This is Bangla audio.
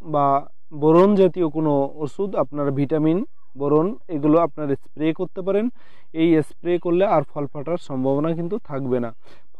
বা বোরন জাতীয় কোনো ওষুধ আপনার ভিটামিন বোরন এগুলো আপনার স্প্রে করতে পারেন এই স্প্রে করলে আর ফল ফাটার সম্ভাবনা কিন্তু থাকবে না